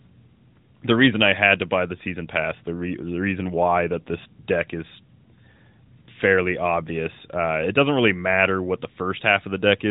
the reason I had to buy the season pass, the re- the reason why that this deck is fairly obvious. Uh, it doesn't really matter what the first half of the deck